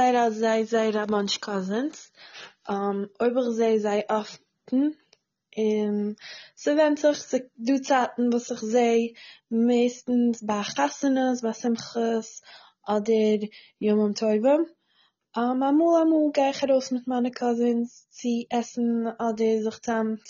זייער זיער א באנטש קאזינס, אויב איך זעה זיי אפטן, און, ס'ווענדט זיך, ס'איז דא צייטן וואס איך זעה מערסטנ'ס ביי חתונות ביי שמחות, אדער ימים טובים, אמאל אמאל גיי איך ארויס מיט מיינע קאזינס צו עסן אדער זיך